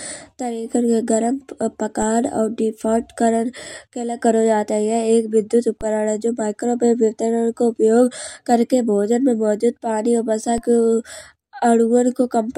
तरीके से गरम और पकान और डीप फ्राई करण के लिए करो जात है। यह एक विद्युत उपकरण है। जो माइक्रोवेव उपकरण को उपयोग करके भोजन में मौजूद पानी और वसा को अणुओं को कंपन